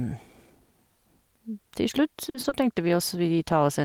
Til slutt så tenkte vi oss vi tar oss en